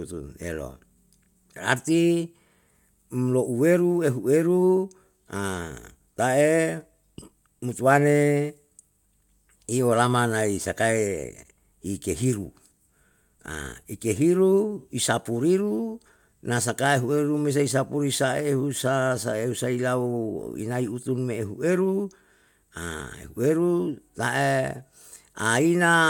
elo, berarti, umleuweru uhuwerun ta'e mutuwane iyo walama nai sakae ikehiru, ikehiru, isapuiru nasakae hueru me isapu isaehu sa, saehu lau inai utu me ehu eru, ehueru ta'e aina